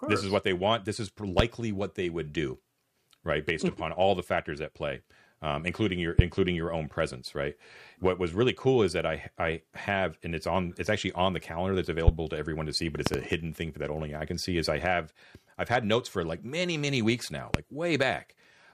this is what they want. This is likely what they would do, right? Based mm-hmm. upon all the factors at play, um, including your including your own presence, right? What was really cool is that I I have and it's on it's actually on the calendar that's available to everyone to see, but it's a hidden thing for that only I can see. Is I have I've had notes for like many many weeks now, like way back,